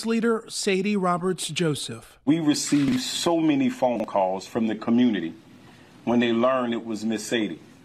leader Sadie Roberts Joseph. We received so many phone calls from the community when they learned it was Miss Sadie.